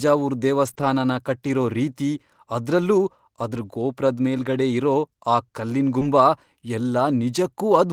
ತಂಜಾವೂರ್ ದೇವಸ್ಥಾನನ ಕಟ್ಟಿರೋ ರೀತಿ, ಅದ್ರಲ್ಲೂ ಅದ್ರ್ ಗೋಪ್ರದ್ ಮೇಲ್ಗಡೆ ಇರೋ ಆ ಕಲ್ಲಿನ್ ಗುಂಬ ಎಲ್ಲ ನಿಜಕ್ಕೂ